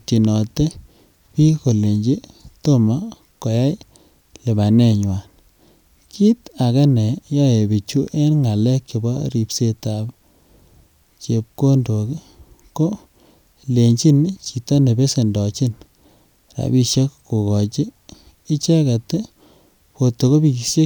ibwatyinote biik kolenji tomo koyai lubanenywan. Kit age neyoe biichu eng ngalek chebo ripsetab chepkondok kolenchin chito ne besendochin rapisiek kogochi icheget potokopisiek